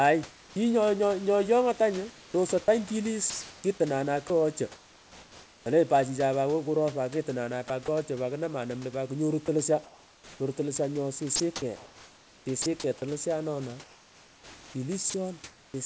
any chi nyo nyoyongoy tanyu rosoy tany tilis kilunanay koghoy cho, toleny pat chichay wo kuros pat kitunanay pat koghoy cha pata knamamanam lo put kunyoru tulisha, nyoru tulisha nyo sisike, sisike tulishanona tilishori